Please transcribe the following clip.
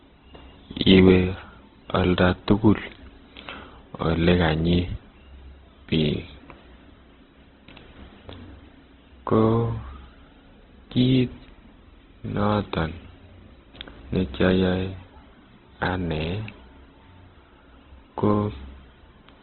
iwe oldo tugul Ole kanyii bik ko kiit noton nekioyoe ane ko